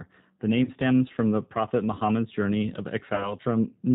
The name stems from the Prophet Muhammad's journey of exile from